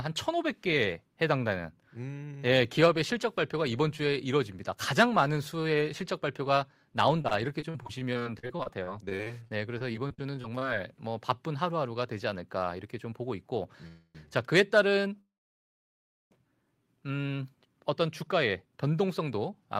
한 1,500개에 해당되는 음. 예, 기업의 실적 발표가 이번 주에 이뤄집니다. 가장 많은 수의 실적 발표가 나온다. 이렇게 좀 보시면 될 것 같아요. 네. 네, 그래서 이번 주는 정말 뭐 바쁜 하루하루가 되지 않을까 이렇게 좀 보고 있고 음. 자, 그에 따른 음, 어떤 주가의 변동성도